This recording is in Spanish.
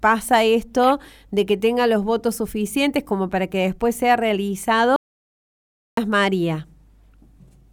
pasa esto de que tenga los votos suficientes como para que después sea realizado, plasmaría?